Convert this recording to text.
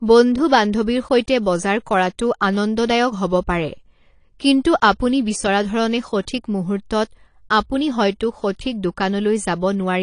বন্ধু-বান্ধৱীৰ সৈতে বজাৰ কৰাটো আনন্দদায়ক হ'ব পাৰে কিন্তু আপুনি বিচৰা ধৰণে সঠিক মুহূৰ্তত আপুনি হয়তো সঠিক দোকানলৈ যাব নোৱাৰিব